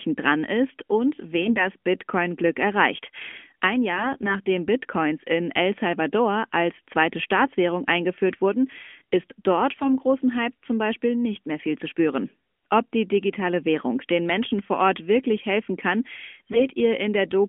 dran ist und wen das Bitcoin-Glück erreicht. Ein Jahr nachdem Bitcoins in El Salvador als zweite Staatswährung eingeführt wurden, ist dort vom großen Hype zum Beispiel nicht mehr viel zu spüren. Ob die digitale Währung den Menschen vor Ort wirklich helfen kann, seht ihr in der Doku